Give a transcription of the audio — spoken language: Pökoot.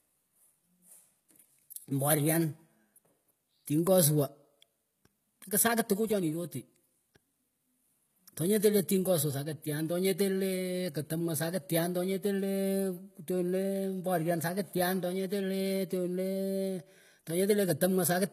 mborian tengoswoh takisakit tukuchonih yote toh nyeteh le tingoswoh sakityan tanyetteh leeh katamwan sakityan tonyetteh leeh chonleeh mborian sakityan tohnyeteh leeh tyonah leeh tonyetteh lee kata mwoh